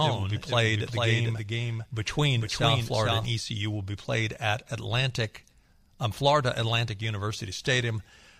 Raton. It will be played at the game between South Florida and ECU will be played at Atlantic, um, Florida Atlantic University Stadium.